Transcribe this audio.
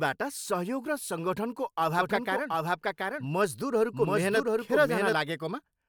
सहयोग र सङ्गठनको अभावका कारण मजदुरहरूको मेहनत खेर जान लागेकोमा